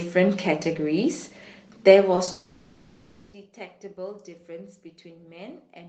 different categories there was detectable difference between men and